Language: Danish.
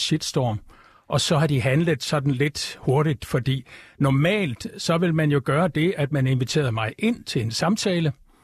shitstorm og så har de handlet sådan lidt hurtigt, fordi normalt så vil man jo gøre det, at man inviterede mig ind til en samtale.